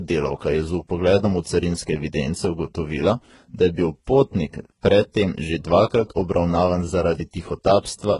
delavka je z vpogledom v carinske evidence ugotovila, da je bil potnik pred tem že dvakrat obravnavan zaradi tihotapstva